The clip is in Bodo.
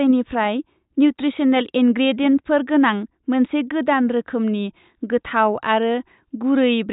बेकारीनिफ्राय न्युत्रिसनेल इनग्रेडियेन्टफोर गोनां मोनसे गोदान रोखोमनि गोथाव आरो गुरै